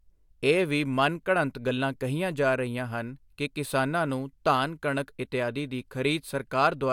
ਇਹ ਵੀ ਮਨ ਘੜੰਤ ਗੱਲਾਂ ਕਹੀਆਂ ਜਾ ਰਹੀਆਂ ਹਨ ਕਿ ਕਿਸਾਨਾਂ ਨੂੰ ਧਾਨ ਕਣਕ ਇਤਿਆਦਿ ਦੀ ਖਰੀਦ ਸਰਕਾਰ ਦੁਆਰਾ